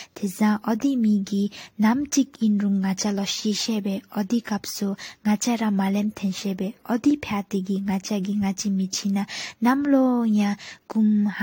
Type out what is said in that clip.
ཐོ་ར་ཧ་ཀབ་པོ་བ་དེ་ཟང་ཨོ་དེ་མེ་གི། ནམ་གཅིག་ཨིན་རུང་ནག་ཆ་ལོ་གསེ་སེར་བེ། ཨོ་དེ་ཀབ་ཟུ་ནག་ཆ་ར་པ་ལམ་ཐེན་ས་བེ། ཨོ་དེ་ཕ་སེའི་གི་ནག་ཆ་གི་ནག་ཅི་དམེ་ཆི་ན། ནམ་ལོ་ཡང་ཀུམ་ཧ་དི་ཆུ་ཀབ་མེ་ཐུབ།